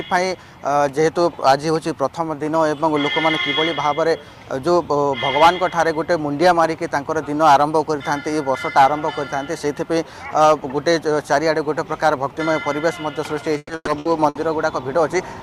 যেহেতু আজ হচ্ছে প্রথম দিন এবং লোক মানে কিভাবে ভাবে যে ভগবান ঠারে গোটে মুন্ডিয়া মারিকি তাঁর দিন আরম্ভ করে থাকে এই বর্ষটা আরম্ভ করে থাকে সেইপাই গোটে চারিআড়ে গোটে প্রকার ভক্তিময় পরিবেশ সৃষ্টি হয়েছে সব মন্দির গুড়া ভিড় অছি